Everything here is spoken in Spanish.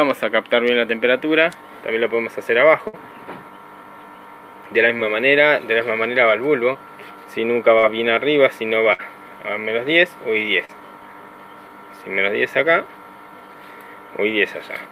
vamos a captar bien la temperatura también lo podemos hacer abajo de la misma manera, de la misma manera va el bulbo, si nunca va bien arriba, si no va a menos 10, hoy 10, si menos 10 acá, hoy 10 allá.